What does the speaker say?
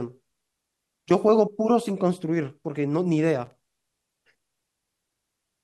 Yo juego puro sin construir, porque no, ni idea.